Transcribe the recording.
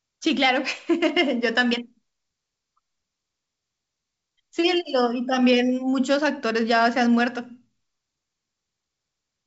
Sí, claro, yo también. Sí, lo- y también muchos actores ya se han muerto,